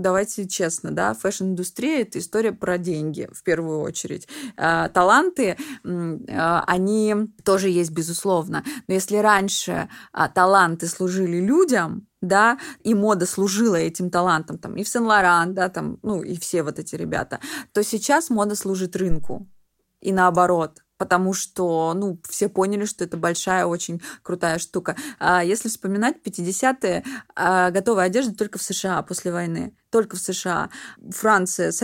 давайте честно, да, фэшн-индустрия — это история про деньги в первую очередь. А, таланты, а, они тоже есть, безусловно, но если раньше а, таланты служили людям, да, и мода служила этим талантам, там, и в Сен-Лоран, да, там, ну, и все вот эти ребята, то сейчас мода служит рынку, и наоборот потому что, ну, все поняли, что это большая, очень крутая штука. А если вспоминать, 50-е а, готовая одежда только в США после войны, только в США. Франция